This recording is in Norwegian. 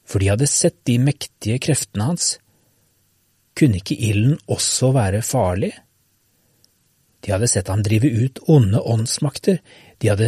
for de hadde sett de mektige kreftene hans. Kunne ikke ilden også være farlig? De hadde sett ham drive ut onde åndsmakter, de hadde